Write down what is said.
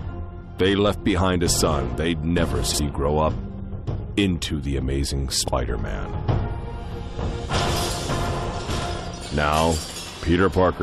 They left behind a son they'd never see grow up into the amazing Spider-Man. Now, Peter Parker